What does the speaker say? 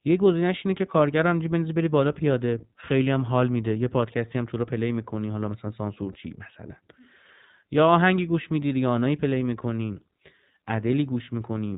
یه گزینش اینه که کارگرم جی بنزی بری بالا پیاده خیلی هم حال میده یه پادکستی هم تو رو پلی میکنی حالا مثلا سانسور چی مثلا یا آهنگی گوش میدی ریانایی پلی میکنی عدلی گوش میکنی